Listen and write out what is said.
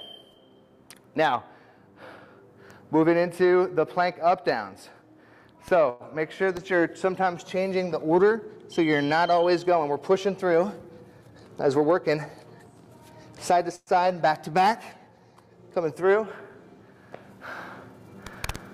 Now, moving into the plank up downs. So make sure that you're sometimes changing the order so you're not always going. We're pushing through as we're working side to side, back to back, coming through.